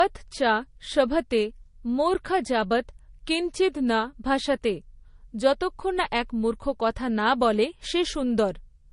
চ শোভতে মুর্খ যাবৎ কিঞ্চিদ ন ভাসতেঃ যতক্ষণ এক মূর্খ কথা না বলে সে সুন্দর।